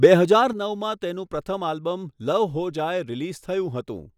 બે હજાર નવમાં તેનું પ્રથમ album 'love Ho Jaye' release થયું હતું.